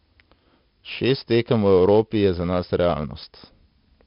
Šest tekem v Evropi je za nas realnost.